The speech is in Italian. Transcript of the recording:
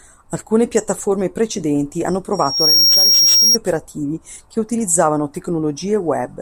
Alcune piattaforme precedenti hanno provato a realizzare sistemi operativi che utilizzavano tecnologie web.